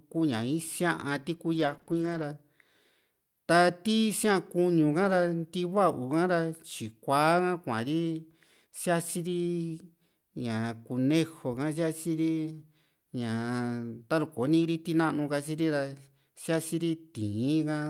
ku ña isia´ti kuu yakui´n ka ta ti isia´akuñu ka ntiva´u ha´ra tyikua ha kuari sia´si ri kuneju ka sia´si ri ñaa taru kò´o niri ti nanu kasiri ra sia´si ri ti´ín ha